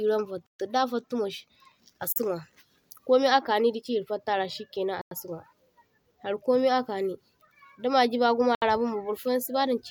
chi’ro ma fattu da fattumo shi a su nwa, komay a kani di chi’ri fattu a’ra shikainaŋ a’si nwa har komai a kani, di magi bagumo ara burfoyaŋ sibadan